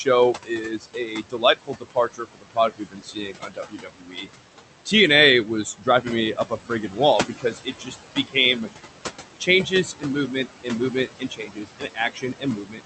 show is a delightful departure from the product we've been seeing on WWE. TNA was driving me up a friggin' wall because it just became changes and movement and movement and changes and action and movement and